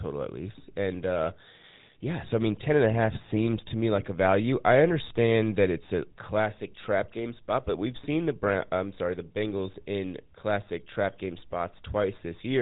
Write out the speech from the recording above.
total at least and uh, yeah, so I mean, ten and a half seems to me like a value. I understand that it's a classic trap game spot, but we've seen the Brown, I'm sorry, the Bengals in classic trap game spots twice this